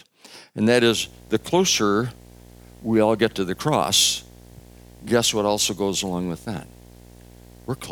and that is the closer we all get to the cross, guess what also goes along with that? We're